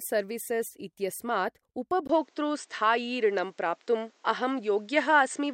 Services इत्यस्मात् उपभोक्तृ स्थायि ऋणम् प्राप्तुम् अहं योग्यः अस्मि वा?